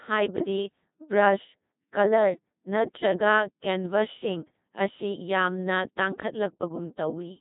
ꯍꯥꯢꯕꯗꯤ brush, colour, ꯅꯠꯇ꯭ꯔꯒ ꯀꯦꯟꯕꯁꯁꯤꯡ ꯑꯁꯤ ꯌꯥꯝꯅ ꯇꯥꯡꯈꯠꯂꯛꯄꯒꯨꯝ ꯇꯧꯢ꯫